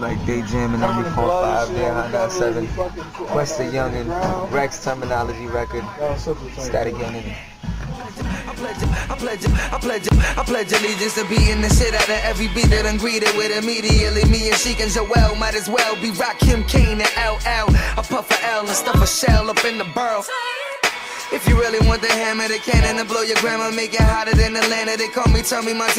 like Day Gym and 94.5 there, 7. Questa Young and Reks Termanology Record. Statik Young I pledge, I pledge, I pledge allegiance to beating the shit out of every beat that I'm greeted with immediately. Me and Sheik and Joel might as well be Rakim, Kane, and LL. I puff a L and stuff a shell up in the barrel. If you really want the hammer, the cannon to blow your grandma, make it hotter than Atlanta. They call me Tommy Montana,